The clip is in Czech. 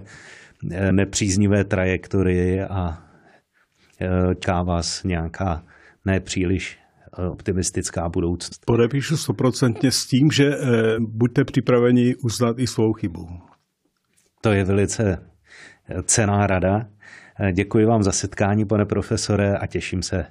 eh, nepříznivé trajektorii a eh, čeká vás nějaká nepříliš eh, optimistická budoucnost. Podepíšu stoprocentně s tím, že buďte připraveni uznat i svou chybu. To je velice cená rada. Děkuji vám za setkání, pane profesore, a těším se